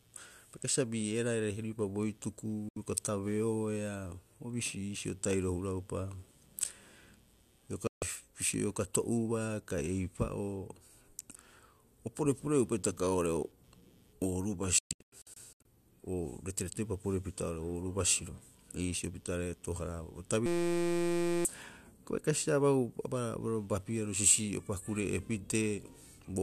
abai kasiba sa bii'eeraha airare heri'upa bo hituku, ioka tabeoea o bisi iisio tahiro hura'opa. Ioka bisio ioka to'ubaa kai eipa'oo. O porepore'upa hitaka oo'ore o ooru basi, o reterete'upa porepita oo'ore ooruu basiro, iisio pita reeto- haraaboroo. Bo tabiriroriarei a uka bai kasibaa sa abau baa bapiaro sisii'o'upa kure'ee pitee bo